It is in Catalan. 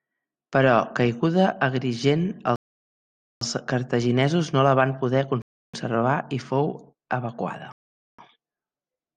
Però caiguda Agrigent els cartaginesos no la van poder conservar i fou evacuada.